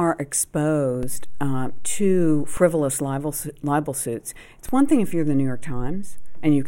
are exposed uh, to frivolous libel, libel suits, it's one thing if you're the New York Times and you